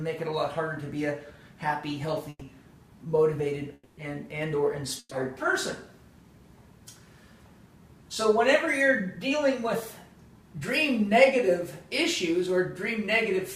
make it a lot harder to be a happy, healthy, motivated and, and or inspired person. So whenever you're dealing with dream negative issues or dream negative